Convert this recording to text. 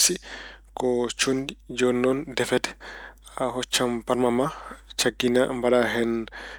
gasi. Ko conndi. Jooni noon defete. A hoccan barma ma. Caggina, mbaɗa hen